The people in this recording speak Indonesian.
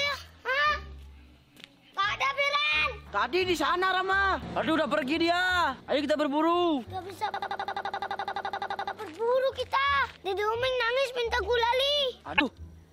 iya. ada Biran. Tadi di sana Rama. Aduh udah pergi dia. Ayo kita berburu. Gak bisa berburu kita. Dede uming nangis minta gulali. Aduh,